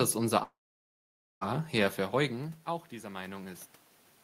dass unser Kommissar, Herr Verheugen, auch dieser Meinung ist.